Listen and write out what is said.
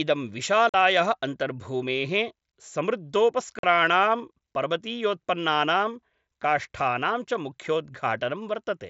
इदं विशालायाः अन्तर्भूमेः समृद्दोपस्कराणां, पर्वतीयोत्पन्नानां, काष्ठानां च मुख्योद्घाटनं वर्तते।